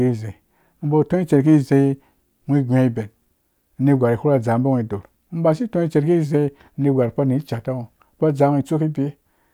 ki zei nghoba too tser ki zei ngho guiban negwar fura dzaa no ngho idor basi too tser ki zei ne gwas kpirra ni cata ngho kpe dzaa ngho itsok ki bewe